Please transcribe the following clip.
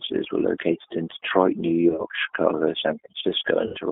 offices were located in Detroit, New York, Chicago, San Francisco, and